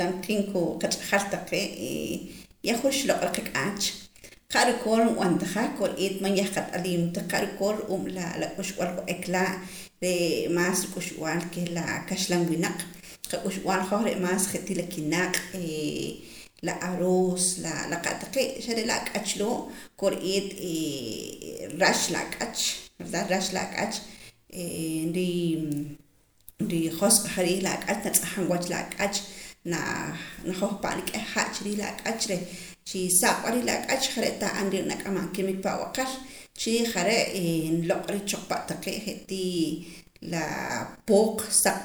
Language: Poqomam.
qiib' kuu' qach'ajal taqee' yahwur xloq'ara qak'aach qa' rukoon nb'antaja kore'eet man yah qat'aliim ta qa' rukoor ru'uum la k'uxb'al wa'ak laa' ree' maas k'uxb'al keh la kaxlam winaq qak'uxb'aal hoj maas re' je' tii la kinaq' la aroos la qa' taqee' xare' la ak'ach loo' kore'eet rax la ak'ach verdad rax la ak'ach nrijosq'aja riiij la ak'ach nqatz'ajam wach la ak'ach najohpaam ala k'ieh ha' chi rii jal ak'ach reh chi saaq'wa riij la ak'ach jare' tah ar nak'amam aka kimik pan ab'aqel chi riij are' nloq'ara choqpa' taqee' je' tii la pooq la saq